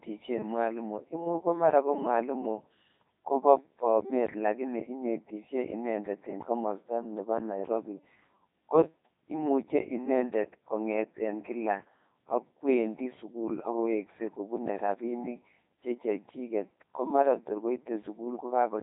mwalimu imuch ko mara mwalimu kobo bomet lakini inetishe inended en komosto nebo Nairobi ko imuch konget inended akwendii ak koweshe kobune rabishek che chechechiket komara tor koite sukul ko maraa